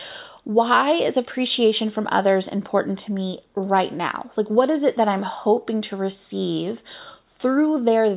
why is appreciation from others important to me right now? Like, what is it that I'm hoping to receive through their